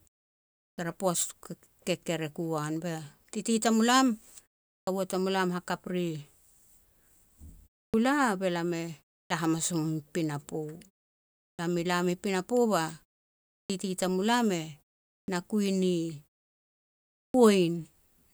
tara poaj tu kekerek uan, be titi tamulam, kaua tamulam hakap ri Hula be lam e la hamanas mum i pinapo. Lam i lam i panapo ba titi tamulam e na kui ni Poin,